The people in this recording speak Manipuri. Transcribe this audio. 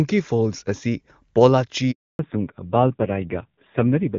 ꯃꯣꯡꯀꯤ ꯐꯣꯜꯁ ꯑꯁꯤ ꯄꯣꯜꯂꯥꯆꯤ ꯑꯃꯁꯨꯡ ꯚꯜꯄꯥꯔꯥꯏꯒ ꯁꯝꯅꯔꯤꯕ